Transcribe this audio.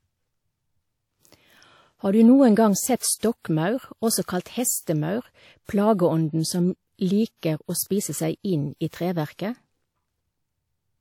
Har du noen gang sett stokkmaur, også kalt hestemaur, plageånden som liker å spise inn i treverket?